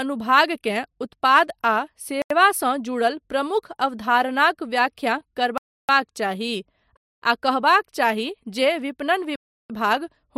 अनुभागकेँ उत्पाद आ सेवासँ जुड़ल प्रमुख अवधारणाक व्याख्या करबाक चाही आ कहबाक चाही जे विपणन विभाग